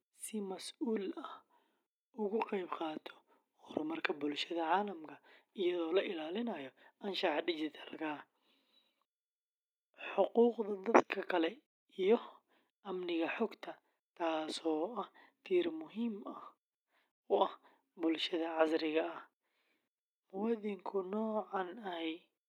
si masuul ah uga qayb qaata horumarka bulshada caalamka iyadoo la ilaalinayo anshaxa dijitaalka ah, xuquuqda dadka kale iyo amniga xogta, taasoo ah tiir muhiim u ah bulshada casriga ah; muwaadinka noocan ahi